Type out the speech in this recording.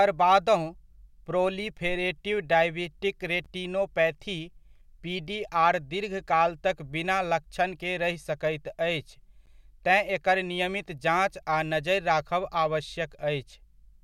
बादहुँ, proliferative diabetic retinopathy, PDR दीर्घकाल तक बिना लक्षणके रहि सकैत अछि, तेँ एकर नियमित जाँच आ नजरि राखब आवश्यक अछि।